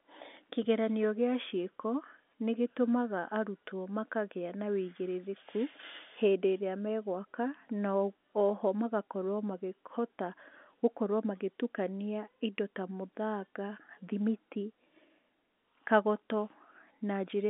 Kĩgeranio gĩa ciĩko nĩgĩtũmaga arutwo makagĩa na wĩigĩrĩrĩki hĩndĩ ĩrĩa megwaka, na oho magakorwo mahĩkota gũtukania indo ta mũthanga, thimiti, kagoto na njĩra